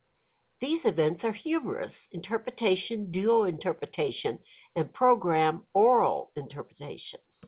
These events are Humorous Interpretation, Duo Interpretation, and Program Oral Interpretation.